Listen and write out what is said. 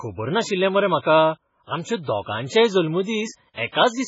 खबर नाशिल्लें मरे म्हाका आमच्या दोगांयचेय जल्मदीस एकाच